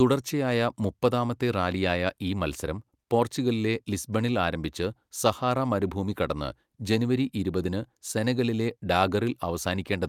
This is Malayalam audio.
തുടർച്ചയായ മുപ്പതാമത്തെ റാലിയായ ഈ മത്സരം, പോർച്ചുഗലിലെ ലിസ്ബണിൽ ആരംഭിച്ച് സഹാറ മരുഭൂമി കടന്ന്, ജനുവരി ഇരുപതിന് സെനഗലിലെ ഡാകറിൽ അവസാനിക്കേണ്ടതായിരുന്നു.